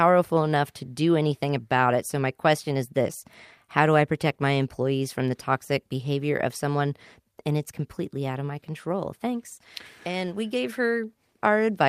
powerful enough to do anything about it. So, my question is this How do I protect my employees from the toxic behavior of someone and it's completely out of my control? Thanks. And we gave her our